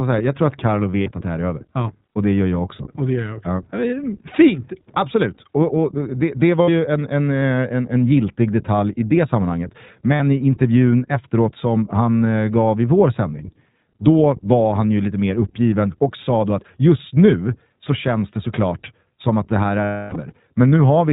såhär, jag tror att Carlo vet att det här är över. Ja. Och det gör jag också. Och det gör jag också. Ja. Fint! Absolut. Och, och det, det, var ju en, en, eh, en, en giltig detalj i det sammanhanget. Men i intervjun efteråt som han eh, gav i vår sändning, då var han ju lite mer uppgiven och sa då att just nu så känns det såklart som att det här är över. Men nu har vi